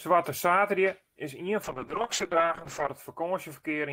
Swarte saterdei is ien fan de drokste dagen foar it fakânsjeferkear